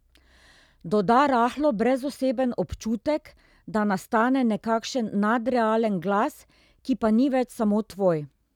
Doda rahlo brezoseben občutek, da nastane nekakšen nadrealen glas, ki pa ni več samo tvoj.